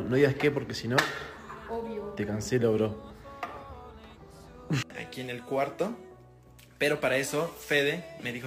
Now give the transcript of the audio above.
no digas qué porque si no... Obvio. Te cancelo, bro. Aquí en el cuarto. Pero para eso, Fede me dijo